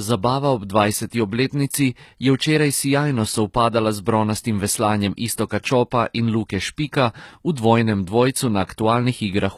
Zabava ob dvajseti obletnici je včeraj sijajno sovpadala z bronastim veslanjem Iztoka Čopa in Luke Špika v dvojnem dvojcu na aktualnih igrah